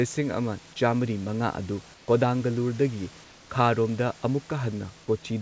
ꯂꯤꯁꯤꯡ ꯑꯃ ꯆꯝꯃ꯭ꯔꯤ ꯃꯉꯥ ꯑꯗꯨ ꯀꯣꯗꯥꯡꯒꯜꯂꯨꯔꯗꯒꯤ ꯈꯥꯔꯣꯝꯗ ꯑꯃꯨꯛꯀ ꯍꯟꯅ ꯀꯣꯆꯤꯗ